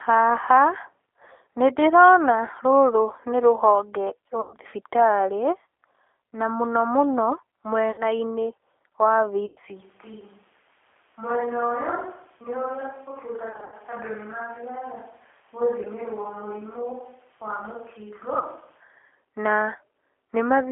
Haha nĩ ndĩrona rũrũ nĩ rũhonge rwa thibitarĩ na mũno mũno mwena-inĩ wa VCT. Mwena ũyũ nĩ ũrĩa ũtuĩkaga andũ nĩ mathiaga gũthimĩrwo mũrimu wa mũkingo, na nĩ